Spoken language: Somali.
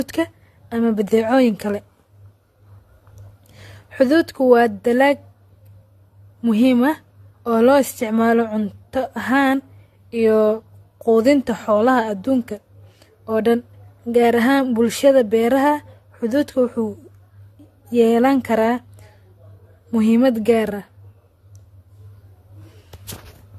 xudhudka ama badecoyin kale. Xudhudku wa dalag muhim ah oo lo isticmala cunta ahaan iyo qudhinta xolaha adunka oo dan gaar ahaan bulshadha beeraha xudhudku wuxu yeelan kara muhimad gaar ah.